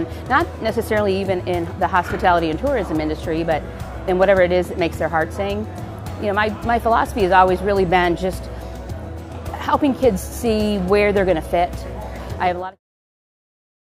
not necessarily even in the hospitality and tourism industry, but in whatever it is that makes their heart sing. You know, my, my philosophy has always really been just helping kids see where they're going to fit. I have a lot of kids who come to us that